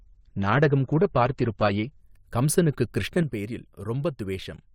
நாடகம்கூடப் பார்த்திருப்பாயே கம்ஸனுக்குக் கிருஷ்ணன் பேரில் ரொம்பத் துவேஷம்.